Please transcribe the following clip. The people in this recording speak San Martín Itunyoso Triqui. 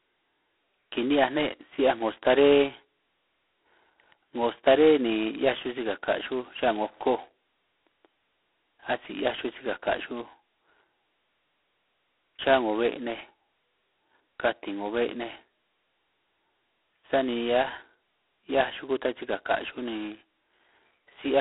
Kini'hiaj ne' taj si 'hiaj 'ngo staré 'ngo staré ni 'hiaj chuj sikaka chuj cha raa 'ngo koj asij 'hiaj chuj sikaka' chuj, chihiá 'ngo be' nej katin 'ngo be' nej sani hiaj 'hiaj chuku tan sikaka chuj ni si'hiaj